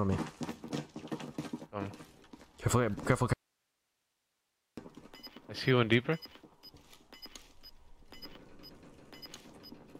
on me. Um. Careful! Careful! see one deeper?